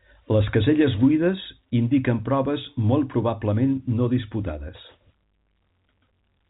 Les caselles buides indiquen proves molt probablement no disputades.